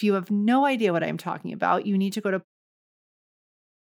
you have no idea what I'm talking about, you need to go to plansimple.com slash